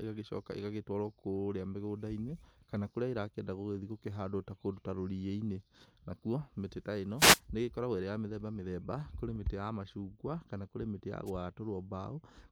ĩgagĩcoka ĩgacĩtwarwo kũrĩa mĩgũnda-inĩ, kana kũrĩa ĩrakĩenda gũgĩthĩ gũkĩhandwo ta kũndũ ta rũrĩ-inĩ. Nakuo mĩtĩ ta ĩno nĩ ĩgĩkoragwo ĩrĩ ya mĩthemba mĩthemba, kũrĩ mĩtĩ ya macungwa kana kũrĩ mĩtĩ ya gwatũrwo mbaũ,